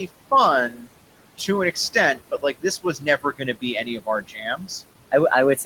fun to an extent, but like this was never going to be any of our jams. I, w- I would